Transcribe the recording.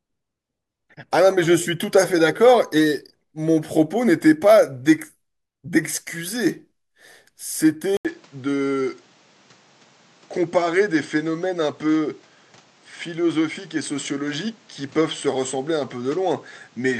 Ah non, mais je suis tout à fait d'accord, et mon propos n'était pas d'ex- d'excuser, c'était de comparer des phénomènes un peu philosophiques et sociologiques qui peuvent se ressembler un peu de loin. Mais